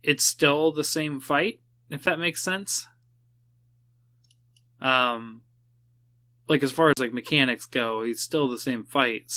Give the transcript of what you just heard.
it's still the same fight, if that makes sense. Um, like as far as like mechanics go, it's still the same fight.